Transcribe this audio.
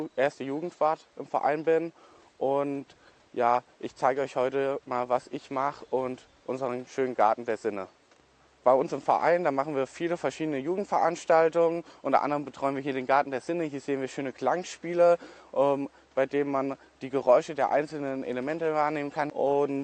erste Jugendwart im Verein bin. Und ja, ich zeige euch heute mal, was ich mache und unseren schönen Garten der Sinne. Bei uns im Verein, da machen wir viele verschiedene Jugendveranstaltungen. Unter anderem betreuen wir hier den Garten der Sinne. Hier sehen wir schöne Klangspiele. Ähm, bei dem man die Geräusche der einzelnen Elemente wahrnehmen kann. Und